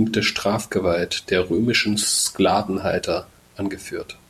Strafgewalt der römischen Sklavenhalter angeführt.